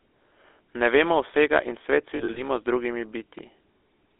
Ne vemo vsega in svet si delimo z drugimi bitji.